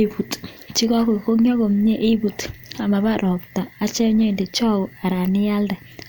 chagee maaam